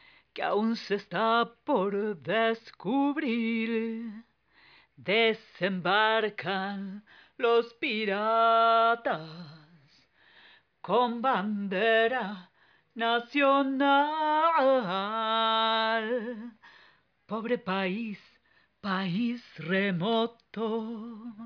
que aún se está por descubrir, desembarcan los piratas con bandera nacional. Pobre país, país remoto